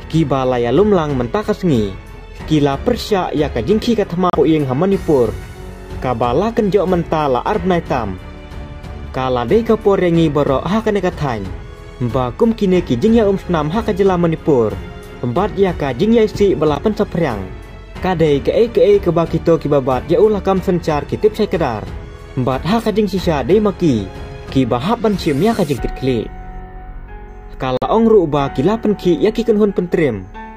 Ki lumlang mentaka sengi. Kila persyak ya ka ki katama po iing hamanipur. Ka kenjok mentala arb naitam. tam. Kala dei ka porengi rengi boro haka ne ka ba kum kine ki jing ya um snam ha jela manipur bat ya ka jing ya si balapan sapriang. ke e ke ke bakito ki babat ya ulah kam sencar kitip sai kedar bat ha ka jing sisa dei maki ki bahap ban sim ya ka jing kit kli kala ong ru ba ki lapan ki ya ki ken pentrim